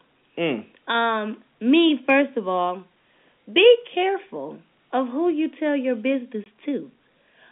Mm. Um, me first of all, be careful of who you tell your business to,